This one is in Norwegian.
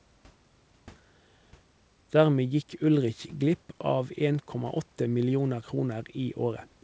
Dermed gikk Ullrich glipp av 1,8 millioner kroner i året.